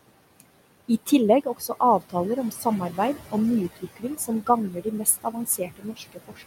I tillegg også avtaler om samarbeid om nyutvikling som gagner de mest avanserte norske forskningsmiljøene.